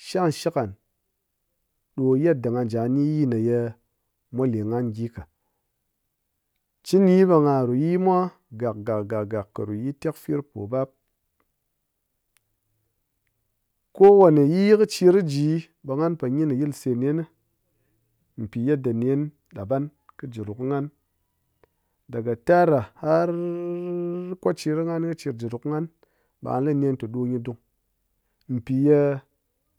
shangshik nghan ɗo yetda ngha ji ngha ni yii ne ye mwa le nghan gyi ka. Chɨ ngyi ɓe ngha ru yimwa gak gak gak gak kɨ ru yi tekfir po bap, kowane yii kɨ chir kɨ ji ɓe nghan po ngyin yilse nen pi yedda nen ɗap nghan ki ji ru kɨ nghan daga tarɗa har kɨ chir kɨ ngha kɨ ji ru kɨ nghan ɓe ngha liki nen te ɗo ngyi dung mpi ye